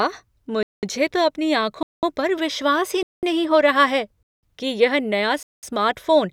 मुझे तो अपनी आंखों पर विश्वास ही नहीं हो रहा है कि यह नया स्मार्टफोन